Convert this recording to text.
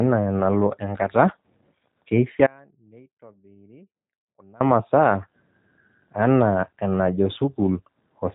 ena enalo enkata, keishaa masaa anaa enajo sukuul